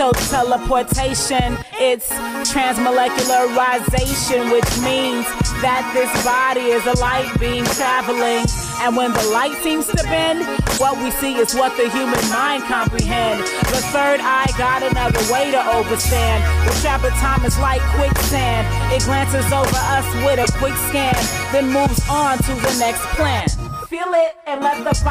teleportation, it's transmolecularization, which means that this body is a light beam traveling. And when the light seems to bend, what we see is what the human mind comprehend. The third eye got another way to overstand. The trap of time is like quicksand. It glances over us with a quick scan, then moves on to the next plan. Feel it and let the